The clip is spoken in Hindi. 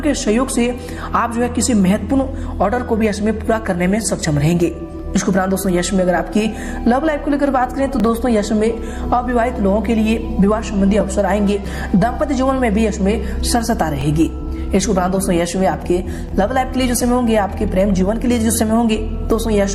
के सहयोग से आप जो है किसी महत्वपूर्ण ऑर्डर को भी इसमें पूरा करने में सक्षम रहेंगे इसके उपरांत दोस्तों यश में अगर आपकी लव लाइफ को लेकर बात करें तो दोस्तों यश में अविवाहित लोगों के लिए विवाह संबंधी अवसर आएंगे दाम्पत्य जीवन में भी यश में सरसता रहेगी ये शुभरात दोस्तों यश में आपके लव लाइफ के लिए जो समय होंगे आपके प्रेम जीवन के लिए जो समय होंगे दोस्तों यश